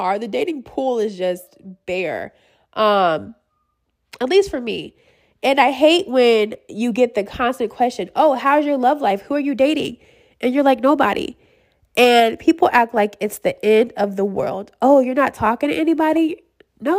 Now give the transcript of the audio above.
hard. The dating pool is just bare. Um, at least for me. And I hate when you get the constant question, "Oh, how's your love life? Who are you dating?" And you're like, "Nobody." And people act like it's the end of the world. "Oh, you're not talking to anybody?"